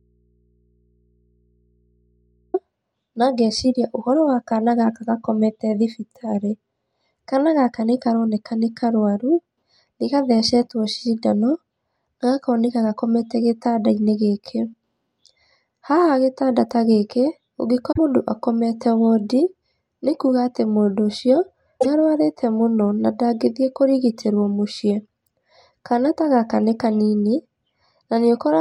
na ngeciria ũhoro wa kana gaka gakomete thibitarĩ. Kana gaka nĩ karoneka nĩ karwaru, nĩgathecetwo cindano gakoneka gakomete gĩtanda-inĩ gĩkĩ. Haha gĩtanda ta gĩkĩ, ũngĩkora mũndũ akomete wondi, nĩ kuuga atĩ mũndũ ũcio arwarĩte mũno na ndangĩthiĩ kurigitĩrwo mũciĩ. Kana ta gaka nĩ kanini na nĩ ũkoraga